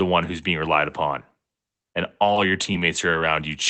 the one who's being relied upon, and all your teammates are around you